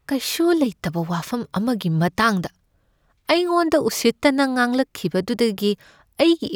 ꯀꯩꯁꯨ ꯂꯩꯇꯕ ꯋꯥꯐꯝ ꯑꯃꯒꯤ ꯃꯇꯥꯡꯗ ꯑꯩꯉꯣꯟꯗ ꯎꯁꯤꯠꯇꯅ ꯉꯥꯡꯂꯛꯈꯤꯕꯗꯨꯗꯒꯤ ꯑꯩꯒꯤ